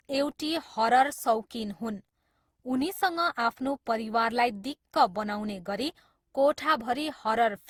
एउटी हरर सौकिन हुन्, उनीसँग आफ्नो परिवारलाई दिक्क बनाउने गरी कोठाभरि हरर